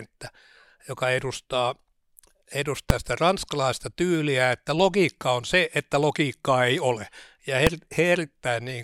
kenttä, joka edustaa edustaa sitä ranskalaista tyyliä, että logiikka on se, että logiikkaa ei ole. Ja he, erittäin niin